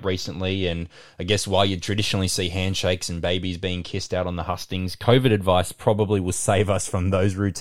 recently. And I guess while you traditionally see handshakes and babies being kissed out on the hustings, COVID advice probably will save us from those routine